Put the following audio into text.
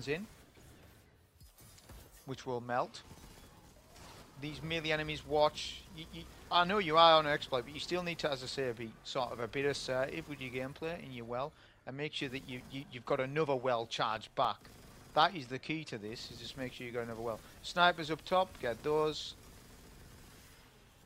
in. Which will melt. These melee enemies watch. You, you, I know you are on exploit, but you still need to, as I say, be sort of a bit assertive with your gameplay and your well. And make sure that you, you, you've got another well charged back. That is the key to this, is just make sure you got another well. Snipers up top, get those.